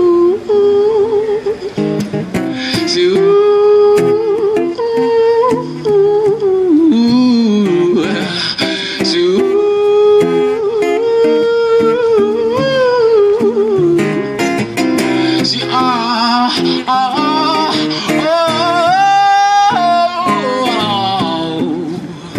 oh, oh.